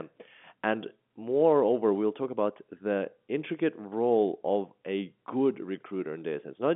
And moreover, we'll talk about the intricate role of a good recruiter in data science. Not